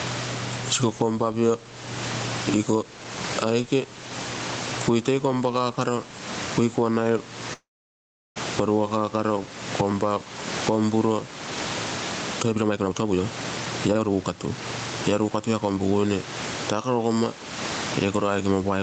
siko kompapio iko aike, kui toi kompakakaro, kui kuanai, porugakakaro, kompuro toi piro ama ekenua potopui iai ogo rukatu, ia rukatu ia kompuguine tako pogomma ee koro aike ama paigu